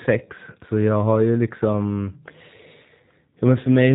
86, så jag har ju liksom... Jo, men för mig har